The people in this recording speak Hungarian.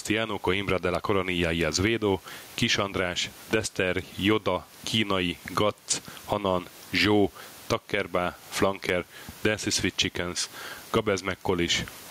Bastiano Coimbra de la Coronilla Védó, Kis András, Dester, Joda, Kínai, Gatz, Hanan, Zsó, Takkerbá, Flanker, Dancy Sweet Chickens, Gabez Mekkolis,